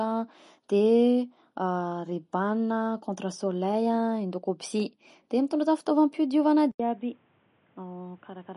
de rayban a contre soleil a hindaoko aby si, de mitondra raha fitaova-pidiovana jiaby